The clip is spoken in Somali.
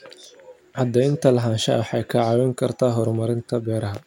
Cadaynta lahaanshaha waxay kaa caawin kartaa horumarinta beeraha.